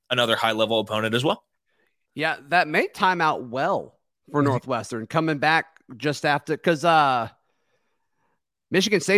another high level opponent as well. Yeah, that may time out well for mm-hmm. Northwestern coming back just after because uh, Michigan State's